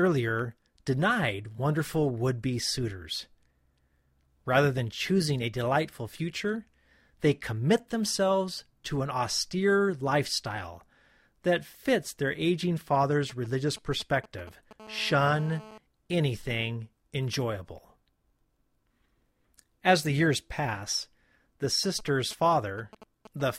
earlier, denied wonderful would be suitors. Rather than choosing a delightful future, they commit themselves to an austere lifestyle that fits their aging father's religious perspective shun anything enjoyable. As the years pass, the sister's father, the